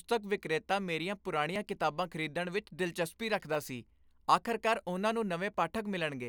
ਪੁਸਤਕ ਵਿਕਰੇਤਾ ਮੇਰੀਆਂ ਪੁਰਾਣੀਆਂ ਕਿਤਾਬਾਂ ਖ਼ਰੀਦਣ ਵਿੱਚ ਦਿਲਚਸਪੀ ਰੱਖਦਾ ਸੀ। ਆਖ਼ਰਕਾਰ ਉਨ੍ਹਾਂ ਨੂੰ ਨਵੇਂ ਪਾਠਕ ਮਿਲਣਗੇ।